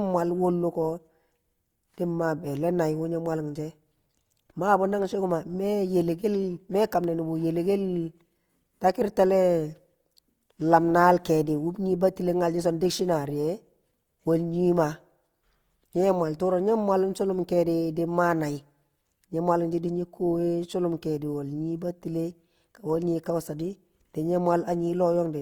mwal wollo ko din ma nai wu nyi mwalli she mabu nangsi kuma me yelle kel me kamne nubu yelle kel takirtal lam naal keedi wu battile nyal shi so dictionary wal nyi ma me mwal turo, nying mwalling shullum keedi din maa nai nyi mwalling shi di nyi kwowe shullum keedi wai battile kang wai nyi kawsa din nyi mwai a nyi llo yong